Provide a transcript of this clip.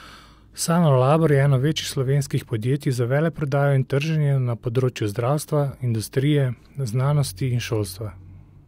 Sanolabor je eno večjih slovenskih podjetij za veleprodajo in trženje na področju zdravstva, industrije, znanosti in šolstva.